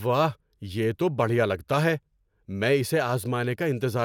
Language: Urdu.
واہ، یہ تو بڑھیا لگتا ہے! میں اسے آزمانے کا انتظار